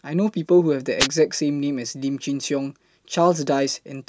I know People Who Have The exact same name as Lim Chin Siong Charles Dyce and